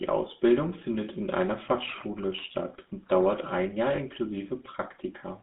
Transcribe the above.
Die Ausbildung findet in einer Fachschule statt und dauert ein Jahr inklusive Praktika.